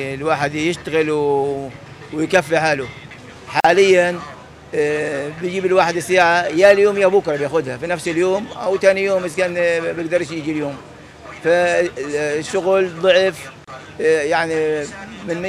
الواحد يشتغل ويكفي حاله حاليا آه، بيجيب الواحد الساعه يا اليوم يا بكره بياخذها في نفس اليوم او ثاني يوم اذا كان آه، بيقدرش يجي اليوم فالشغل ضعف يعني من